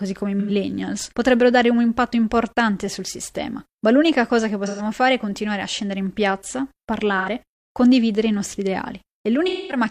così come i millennials, potrebbero dare un impatto importante sul sistema, ma l'unica cosa che possiamo fare è continuare a scendere in piazza, parlare, condividere i nostri ideali. È l'unica arma